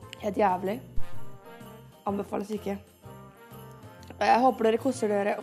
Helt jævlig. Anbefales ikke. Eh, jeg håper dere, dere,